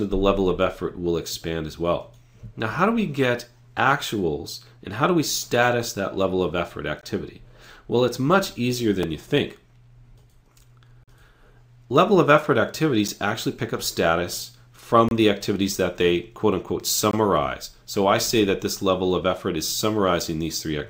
of the level of effort will expand as well. Now, how do we get actuals and how do we status that level of effort activity? Well, it's much easier than you think. Level of effort activities actually pick up status from the activities that they quote unquote summarize. So I say that this level of effort is summarizing these three